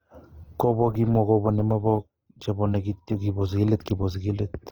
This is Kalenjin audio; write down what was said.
Kobo kimwa kobo ne mebok chebo ne kityo kibo sigilet kibo sigilet.